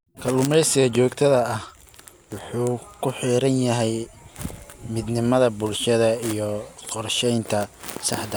Kalluumeysiga joogtada ahi wuxuu ku xiran yahay midnimada bulshada iyo qorsheynta saxda